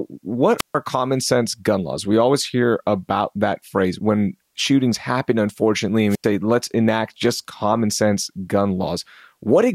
what are common sense gun laws? We always hear about that phrase when shootings happen, unfortunately, and say, let's enact just common sense gun laws. What